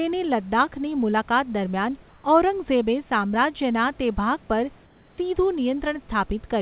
તેની લદ્દાખની મુલાકાત દરમિયાન, ઔરંગઝેબે સામ્રાજ્યના તે ભાગ પર સીધું નિયંત્રણ સ્થાપિત